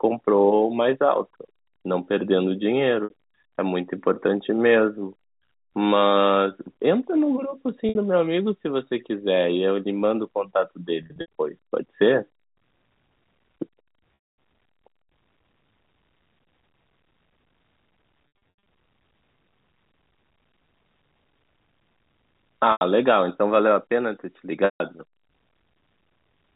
comprou mais alto, não perdendo dinheiro. É muito importante mesmo. Mas entra no grupo sim do meu amigo se você quiser e eu lhe mando o contato dele depois, pode ser? Ah, legal. Então valeu a pena ter te ligado?